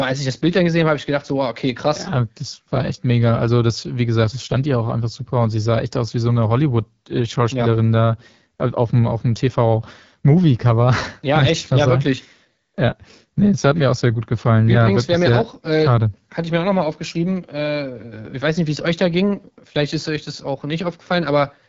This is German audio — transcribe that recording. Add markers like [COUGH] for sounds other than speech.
als ich das Bild dann gesehen habe, habe ich gedacht, so, wow, okay, krass. Ja, das war echt mega. Also, das, wie gesagt, das stand ihr auch einfach super und sie sah echt aus wie so eine Hollywood-Schauspielerin ja. da äh, auf dem, auf dem TV-Movie-Cover. Ja, [LAUGHS] echt, ja, sagen. wirklich. Ja. Nee, es hat mir auch sehr gut gefallen. Übrigens, ja, wer mir auch, äh, schade. hatte ich mir auch nochmal aufgeschrieben, äh, ich weiß nicht, wie es euch da ging, vielleicht ist euch das auch nicht aufgefallen, aber